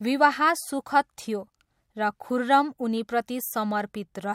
विवाह सुखद थियो र खुर्रम उनीप्रति समर्पित